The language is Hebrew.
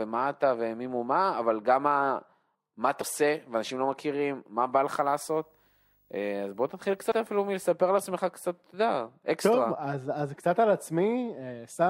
ומה אתה ומי מומה, אבל גם מה, מה אתה עושה, ואנשים לא מכירים, מה בא לך לעשות. אה, אז בוא תתחיל קצת אפילו מלספר לעצמך קצת, אתה יודע, אקסטרה. טוב, אז, אז קצת על עצמי, שר,